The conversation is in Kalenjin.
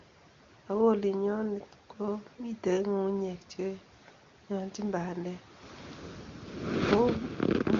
ako olinyondet komitei ng'ung'unyek che nyolchin bandek, ko